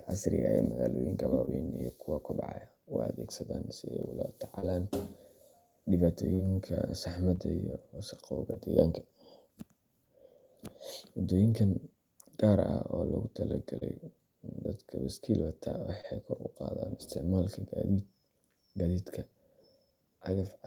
casriga ah ee magaalooyinka waaweyn iyo kuwa kobcaya u adeegsadaan si ay ula tacaalaan dhibaatooyinka saxmadda iyo wasakhowga deegaanka. Waddooyinkan gaar ah oo loogu talagalay dadka baaskiil wata waxay kor u qaadaan isticmaalka gaadiidka cagaf-cagafyada